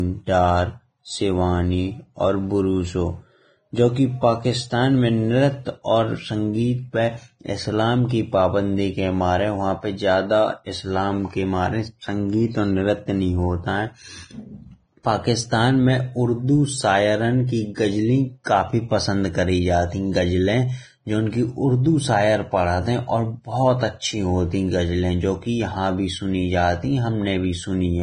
दरद, शिनाकी और बुशरो। जो कि पाकिस्तान में नृत्य और संगीत पर इस्लाम की पाबंदी के मारे। भा पर ज्यादा इस्लाम के मारे ज्यादा नृत्य नी होत आये। पाकिस्तान में उर्दू शायरी की गजलि काफी पसंद करी जात ही जोन कि उर्दू शायर पढ़त है। और बहुत अच्छी होत ही जो कि यहाँ भी सुनी जात ही जो कि हमने भी सुनी